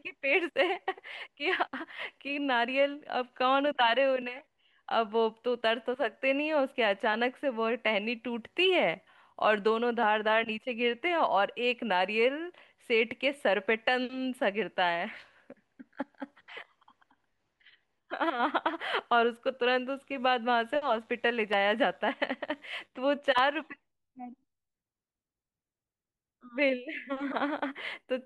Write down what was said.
के पेड़ से कि हाँ, कि नारियल अब कौन उतारे उन्हें अब वो तो उतर तो सकते नहीं है उसके अचानक से वो टहनी टूटती है और दोनों धार धार नीचे गिरते हैं और एक नारियल सेठ के सर पे टन सा गिरता है और उसको तुरंत उसके बाद वहां से हॉस्पिटल ले जाया जाता है तो वो चार रुपए बिल तो